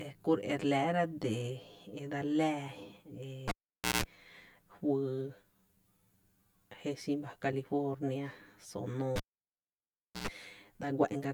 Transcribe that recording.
nɇ kuro e re laara de e dsel laa e fyy je xin Baja California, Sonora, dsa guá’n ga